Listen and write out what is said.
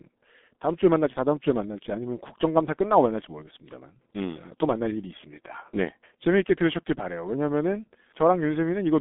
다음 주에 만날지 다다음 주에 만날지 아니면 국정감사 끝나고 만날지 모르겠습니다만 음. 어, 또 만날 일이 있습니다. 네. 재미있게 들으셨길 바래요. 왜냐면은 저랑 윤세민은 이거